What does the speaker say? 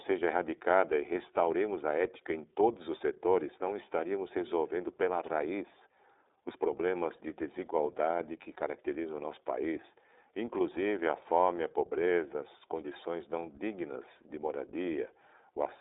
seja erradicada e restauremos a ética em todos os setores, não estaríamos resolvendo pela raiz os problemas de desigualdade que caracterizam o nosso país, inclusive a fome, a pobreza, as condições não dignas de moradia, o